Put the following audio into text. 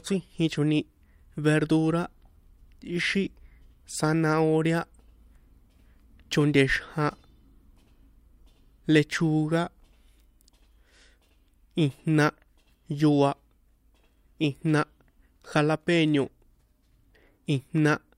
tóchrijichoni verdura ixi zanahoria cho̱ntexjan lechuga ijna yóa ijna jalapeño ijna.